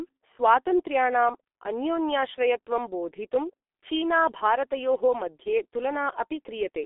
स्वातन्त्र्याणाम् अन्योन्याश्रयत्वं बोधितुं चीना भारतयोः मध्ये तुलना अपि क्रियते।